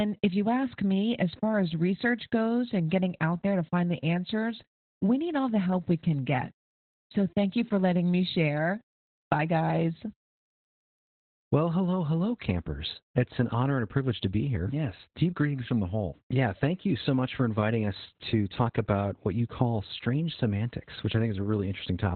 And if you ask me, as far as research goes and getting out there to find the answers, we need all the help we can get. So thank you for letting me share. Bye, guys. Well, hello, hello, campers. It's an honor and a privilege to be here. Yes, deep greetings from the whole. Yeah, thank you so much for inviting us to talk about what you call strange semantics, which I think is a really interesting